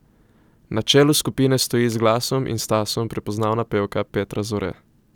Na čelu skupine stoji z glasom in stasom prepoznavna pevka Petra Zore.